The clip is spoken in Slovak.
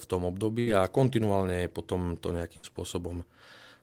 v tom období a kontinuálne potom to nejakým spôsobom